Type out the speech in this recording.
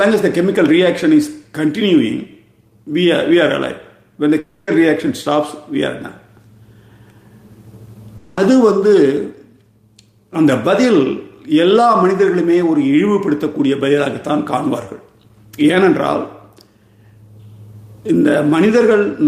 Long is the chemical reaction is continuing we are we are alive when the reaction stops we are done. அது வந்து அந்த பதில் எல்லா மனிதர்களுமே ஒரு இழிவுபடுத்தக்கூடிய பதிலாகத்தான் காண்பார்கள் ஏனென்றால் இந்த மனிதர்கள்